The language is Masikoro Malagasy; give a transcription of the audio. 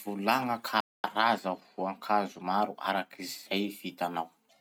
Mivolagna karaza voankazo maro araky ze vitanao.